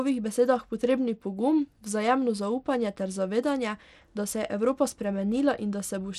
njegovih besedah potrebni pogum, vzajemno zaupanje ter zavedanje, da se je Evropa spremenila in da se bo